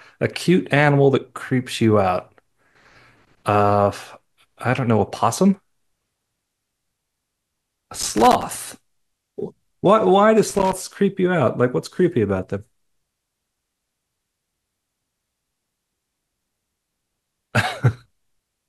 a cute animal that creeps you out. Uh, f- I don't know, a possum? A sloth. Why, why do sloths creep you out? Like, what's creepy about them?